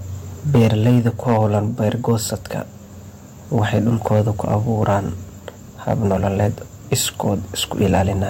Beeralayda ku hawlan beer-goosadku waxay dhulkooda ku abuuraan hab-nololeedyo iskood isku ilaalinaya.